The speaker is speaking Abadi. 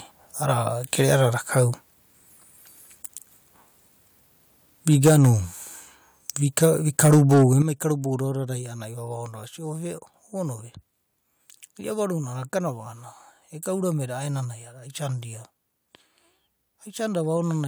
gere adad ava kau. Vi ganu, vi karu bou. emai karubou da ao dadai a’ananai ai vavao nida vasia, ai veo, uonove, agana ega urame da a’ananai a’adada aisanida be. Aisanida va aonai